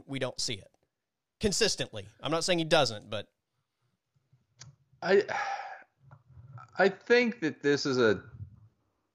we don't see it consistently. I'm not saying he doesn't, but I I think that this is a